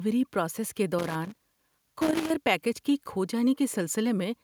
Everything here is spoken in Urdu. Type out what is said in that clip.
پراسس کے دوران کورئیر پیکیج کے کھو جانے کے سلسلے میں